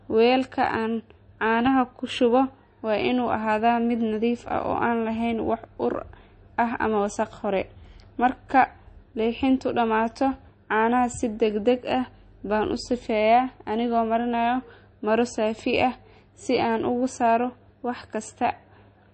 Weelka aan caanaha ku shubo waa inuu ahaadaa mid nadiif ah oo aan lahayn wax ur ah ama wasakh hore. Marka lixintu dhammaato caanaha si degdeg ah baan u sifeynayaa anigoo mariya maro saafi ah si aan uga saaro wax kasta